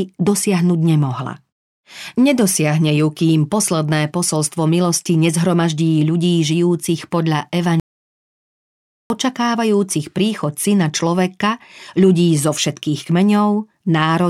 dosiahnuť nemohla. Nedosiahne ju, kým posledné posolstvo milosti nezhromaždí ľudí žijúcich podľa Evanielia očakávajúcich príchod syna človeka, ľudí zo všetkých kmeňov, národov,